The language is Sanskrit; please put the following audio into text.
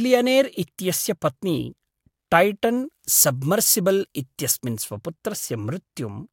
मिलियनेर् इत्यस्य पत्नी टैटन् सब्मर्सिबल् इत्यस्मिन् स्वपुत्रस्य मृत्युं